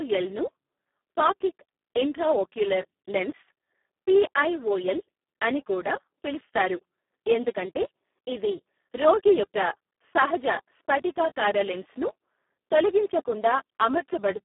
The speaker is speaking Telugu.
ఐఓఎల్ను ఫాకిక్ ఇంట్రాఓక్యులర్ లెన్స్, పిఐఓఎల్, అని కూడా పిలుస్తారు, ఎందుకంటే ఇది రోగి యొక్క సహజ స్ఫటికాకార లెన్స్ను తొలగించకుండా అమర్చబడుతుంది.